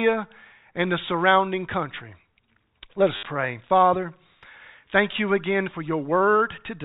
and the surrounding country. Let us pray. Father, thank you again for your word